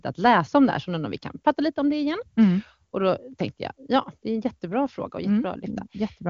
att läsa om det här, så hon undrar om vi kan prata lite om det igen. Mm. Och Då tänkte jag, ja, det är en jättebra fråga och mm. jättebra att lyfta. Jättebra